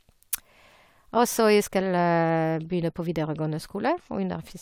Og så jeg skal begynne på videregående skole og undervise